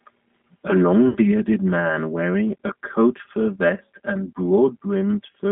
A longbearded man wearing a coat fur vest and broad brimmed